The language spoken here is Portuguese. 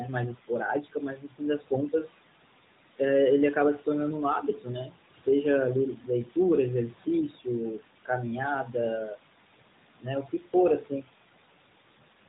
mais esporádica, mas no fim das contas é, ele acaba se tornando um hábito, né? Seja ali leitura, exercício, caminhada, né? O que for assim.